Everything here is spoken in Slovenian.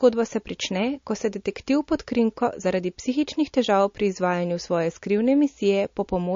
zgodba se prične, ko se detektiv pod krinko zaradi psihičnih težav pri izvajanju svoje skrivne misije po pomoč